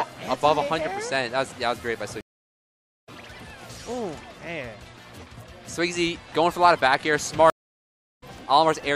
above 100 percent. That was that was great by Swigzy. Oh man. Swigzy going for a lot of back air, smart Olimar's